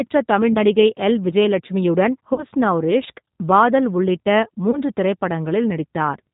தமிழ் நடிகை எல். விஜயலட்சுமியுடன் ஹுஸ் அவுர் இஷ்க், பாதல் உள்ளிட்ட மூன்று திரைப்படங்களில் நடித்தார்.